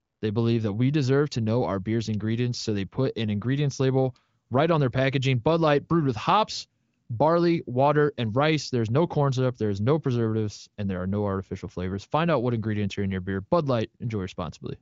They believe that we deserve to know our beer's ingredients, so they put an ingredients label right on their packaging. Bud Light brewed with hops, barley, water, and rice. There's no corn syrup, there's no preservatives, and there are no artificial flavors. Find out what ingredients are in your beer. Bud Light, enjoy responsibly.